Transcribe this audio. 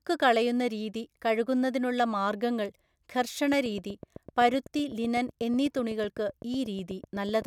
കളയുന്ന രീതി കഴുകുന്നതിനുള്ള മാർഗ്ഗങ്ങൾ, ഘർഷണരീതി, പരുത്തി ലിനൻ എന്നീ തുണികൾക്ക് ഈ രീതി നല്ലതാണ്.